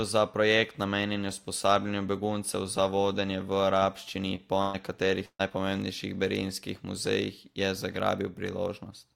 za projekt, namenjen usposabljanju beguncev za vodenje v arabščini po nekaterih najpomembnejših berlinskih muzejih, je zgrabil priložnost.